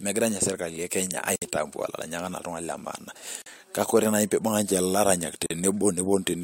megira niche serikali ekenya aisapot enaa